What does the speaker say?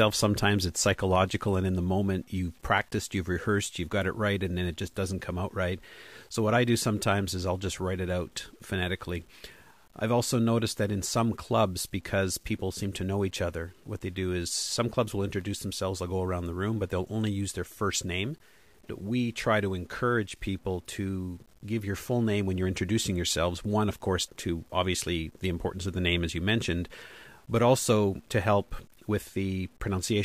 sometimes it's psychological, and in the moment, you've practiced, you've rehearsed, you've got it right, and then it just doesn't come out right. So what I do sometimes is I'll just write it out phonetically. I've also noticed that in some clubs, because people seem to know each other, what they do is some clubs will introduce themselves, they'll go around the room, but they'll only use their first name. We try to encourage people to give your full name when you're introducing yourselves. One, of course, to obviously the importance of the name, as you mentioned, but also to help with the pronunciation